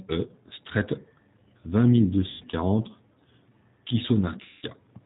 e Strette, vingt mille deux cent quarante Ghisonaccia